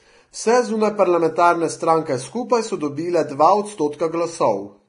Vse zunajparlamentarne stranka skupaj so dobile dva odstotka glasov.